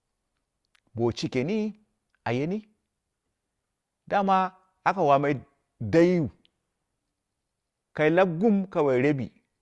bo cikeni a yeni dama aka waamai daiyu ka lau gum ka wai rebi